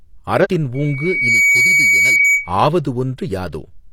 அறத்தின் ஊங்குஇனிக் கொடிதுஎனல் ஆவதுஒன்று யாதோ.